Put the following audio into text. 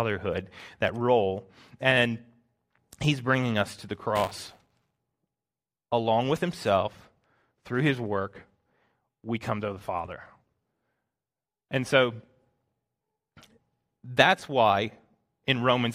fatherhood, that role, and he's bringing us to the cross. Along with himself, through his work, we come to the Father. And so that's why in Romans